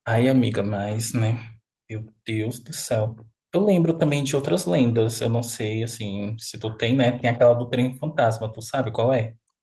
Ai, amiga, mas, né? Meu Deus do céu. Eu lembro também de outras lendas. Eu não sei, assim, se tu tem, né? Tem aquela do trem fantasma, tu sabe qual é?